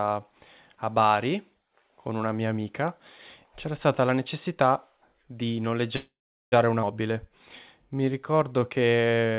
a Bari con una mia amica, c'era stata la necessità di noleggiare un'automobile. Mi ricordo che